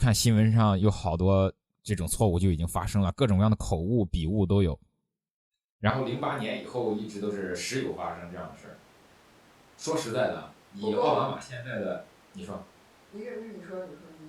看新闻上有好多这种错误就已经发生了，各种各样的口误、笔误都有。然后零八年以后，一直都是时有发生这样的事儿。说实在的，以奥巴马现在的，你说？没事没事，你说你说你